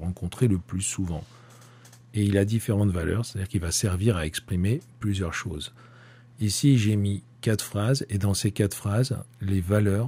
rencontrer le plus souvent. Et il a différentes valeurs, c'est-à-dire qu'il va servir à exprimer plusieurs choses. Ici, j'ai mis quatre phrases et dans ces quatre phrases, les valeurs